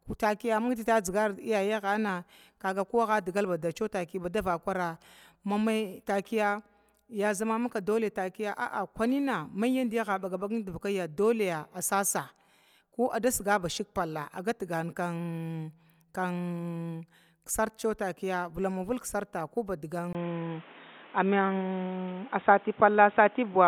to ko becewa takiya thba cewa takiya kai vigi main wanna baga main konna kaga maraw maga dasiga bak shig palla mun digi a zigar digit dzigar da yayiga na koga digal ba cedda taki a digal bada vakwra mai takiya ya zama maka dole takiya a'a kunina mai digi agga bag bag nin divakaiyi dole agga sasa ko adda siga ba shig palla, agatgan kan kan sarti cewa takiya vulanwa vilg sarta kobadigan ko sati palla ko sati buwa